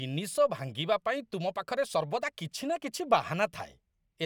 ଜିନିଷ ଭାଙ୍ଗିବା ପାଇଁ ତୁମ ପାଖରେ ସର୍ବଦା କିଛି ନା କିଛି ବାହାନା ଥାଏ।